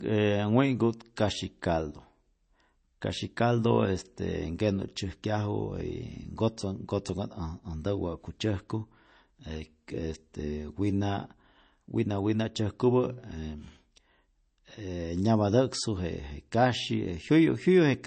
ee wi'nhku't kasyi caldo, kasyi caldo este nkenu't tzyäjkyaju ee nkotzon nkotzonh'u't äj ntäwä wa'ku tzyäjku e e este wina' wina wina tzyäjkupä e je nyamatäksu je kasyi, jyuyu jyuyu je